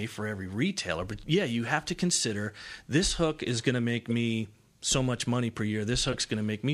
for every retailer, but yeah, you have to consider this hook is going to make me so much money per year. This hook's going to make me